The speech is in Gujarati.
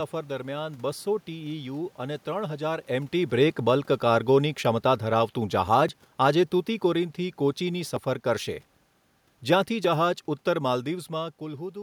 સફર દરમિયાન બસો ટીઇયુ અને ત્રણ હજાર એમટી બ્રેક બલ્ક કાર્ગોની ક્ષમતા ધરાવતું જહાજ આજે તુતિકોરિનથી કોચીની સફર કરશે, જ્યાંથી જહાજ ઉત્તર માલદીવસમાં કુલ્હુધુફુશી